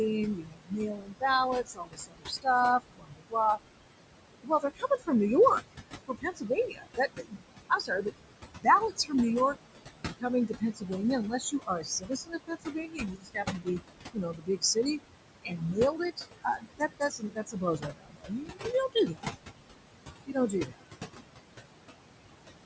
you have mail-in ballots, all this other stuff, blah blah blah. Well, they're coming from New York for Pennsylvania. That I'm sorry, but ballots from New York coming to Pennsylvania, unless you are a citizen of Pennsylvania and you just happen to be, you know, the big city and mailed it, uh, that doesn't that's a bozo. No, no, you you don't do that. You don't do that.